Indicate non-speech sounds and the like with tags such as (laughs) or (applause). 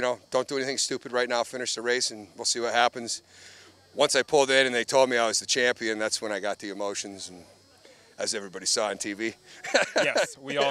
know, don't do anything stupid right now. Finish the race, and we'll see what happens. Once I pulled in and they told me I was the champion, that's when I got the emotions, and as everybody saw on TV. (laughs) yes, we all